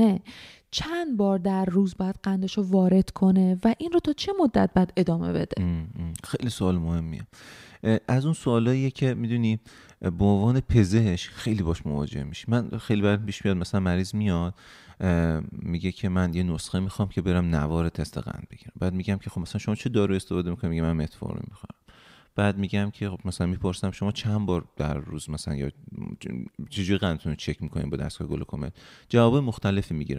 چند بار در روز باید قندش رو وارد کنه و این رو تا چه مدت بعد ادامه بده خیلی سوال مهمیه از اون سوالاییه که میدونی به عنوان پزشک خیلی باش مواجه میشی. من خیلی بر پیش میاد مثلا مریض میاد میگه که من یه نسخه میخوام که برم نوار تست قند بگیرم بعد میگم که خب مثلا شما چه دارو استفاده میکنی میگه من متفورمین میخوام بعد میگم که خب مثلا میپرسم شما چند بار در روز مثلا یا چجوری قندتون رو چک میکنید با دستگاه گلوکومت جواب مختلفی میگیرم